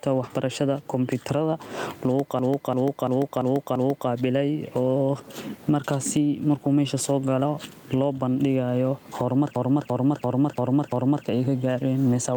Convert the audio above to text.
waxbarashadha combitaradha laguqabiley oo markasi marku mesha soogalo loobandigayo hormaka ey kagaaren mise